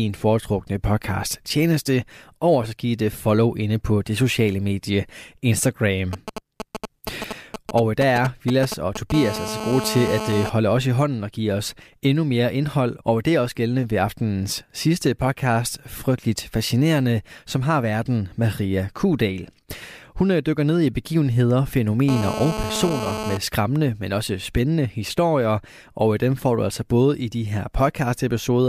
foretrukne podcast tjeneste, og også give det øh, follow inde på det sociale medie Instagram. Og øh, der er Vilas og Tobias altså gode til at holde os i hånden og give os endnu mere indhold, og det er også gældende ved aftenens sidste podcast, Frygteligt Fascinerende, som har verden Maria Kudal. Hun øh, dykker ned i begivenheder, fænomener og personer med skræmmende, men også spændende historier, og øh, dem får du altså både i de her podcast-episoder,